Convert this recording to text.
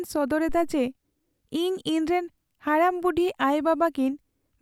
ᱥᱚᱫᱚᱨ ᱮᱫᱟ ᱡᱮ ᱤᱧ ᱤᱧᱨᱮᱱ ᱦᱟᱲᱟᱢᱼᱵᱩᱰᱷᱤ ᱟᱭᱳᱼᱵᱟᱵᱟ ᱠᱤᱱ